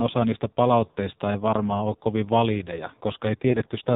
osa niistä palautteista ei varmaan ole kovin valideja, koska ei tiedetty sitä